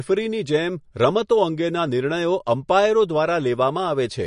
રેફરીની જેમ, રમતો અંગેના નિર્ણયો અમ્પાયરો દ્વારા લેવામાં આવે છે.